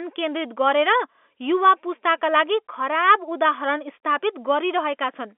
केन्द्रित गरेर युवा पुस्ताका लागि खराब उदाहरण स्थापित गरिरहेका छन्।